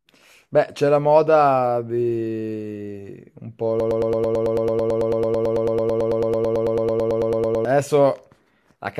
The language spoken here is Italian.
Beh, c'è la moda di un po' lo adesso la